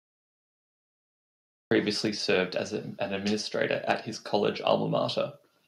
previously served as an administrator at his college alma mater.